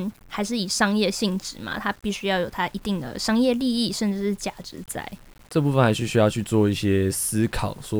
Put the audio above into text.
还是以商业性质嘛，它必须要有它一定的商业利益，甚至是价值在。这部分还是需要去做一些思考，